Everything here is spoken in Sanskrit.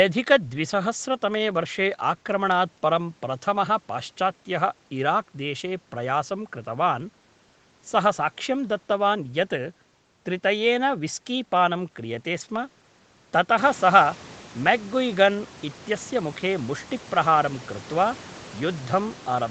त्र्यधिकद्विसहस्रतमे वर्षे आक्रमणात् परं प्रथमः पाश्चात्त्यः इराक्देशे प्रयासं कृतवान्, सः साक्ष्यं दत्तवान् यत् त्रितयेन व्हिस्कीपानं क्रियते स्म, ततः सः मैक्गुइगन् इत्यस्य मुखे मुष्टिप्रहारं कृत्वा युद्धम्